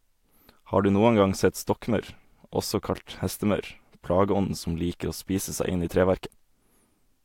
Har du noen gang sett stokkmaur, også kalt hestemaur , plageånden som liker å spise seg inn i treverket?